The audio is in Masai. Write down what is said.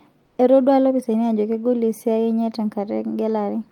Etoduaa lopisaani ajo kegol esiai enye tenkata engelare